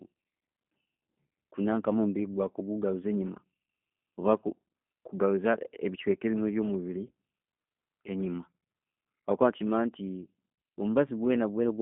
kunanka mu omubiri gwaawe kugugarura enyima oba kugaruza ebicweeka byaawebimwee byomubiri enyima habwokuba nitukimanya nti omubazi gwoona ogu